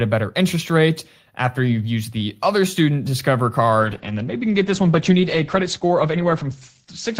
a better interest rate after you've used the other student discover card, and then maybe you can get this one, but you need a credit score of anywhere from